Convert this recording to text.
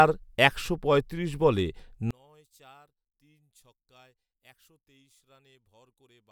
একশো পঁয়ত্রিশ বলে নয় চার তিন ছক্কায় একশো তেইশ রানে ভর করে